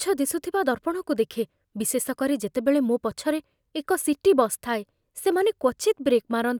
ଦିଶୁଥିବା ଦର୍ପଣକୁ ଦେଖେ, ବିଶେଷ କରି ଯେତେବେଳେ ମୋ ପଛରେ ଏକ ସିଟି ବସ୍ ଥାଏ। ସେମାନେ କ୍ୱଚିତ୍ ବ୍ରେକ୍ ମାରନ୍ତି